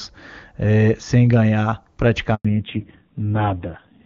é, sem ganhar praticamente nada.